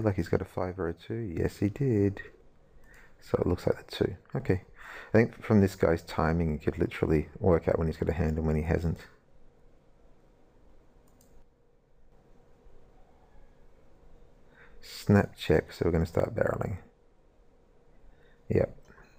like he's got a 5 or a 2? Yes, he did. So it looks like the 2. Okay. I think from this guy's timing, you could literally work out when he's got a hand and when he hasn't. Snap check, so we're going to start barreling. Yep.